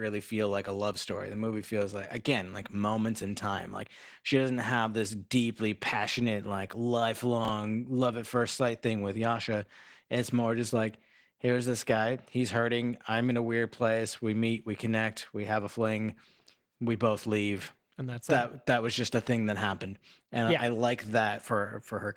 really feel like a love story. The movie feels like again like moments in time. Like she doesn't have this deeply passionate like lifelong love at first sight thing with Yasha. It's more just like here's this guy. He's hurting. I'm in a weird place. We meet, we connect, we have a fling, we both leave. And that's that. It. That was just a thing that happened, and yeah. I, I like that for for her